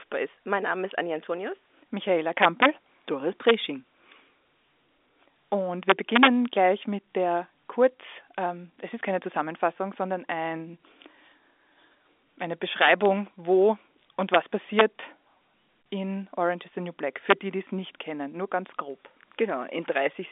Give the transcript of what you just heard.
ist. Mein Name ist Anja Antonius. Michaela Kampel. Doris Bresching. Und wir beginnen gleich mit der kurz, ähm, es ist keine Zusammenfassung, sondern ein, eine Beschreibung, wo und was passiert in Orange is the New Black, für die, die es nicht kennen, nur ganz grob. Genau, in 30